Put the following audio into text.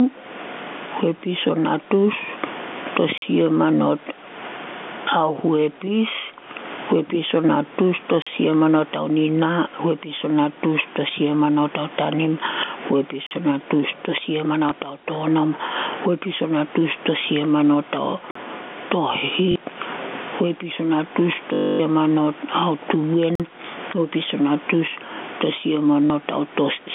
huepis o natus tosia o manot ao huepis, huepis o natus tosia o manot ao nina, huepis o tosia o manot ao tanim, huepis o natus o manot ao tonom, huepis o natus tosia o manot ao tohit, huepis o natus tosia o manot ao tuwen, huepis o natus tosia o manot ao